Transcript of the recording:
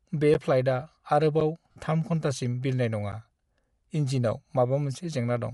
बे फ्लाइटआ आरोबाव 3 घन्टासिम बिरनाय नङा। इन्जिनाव माबा मोनसे जेंना दं।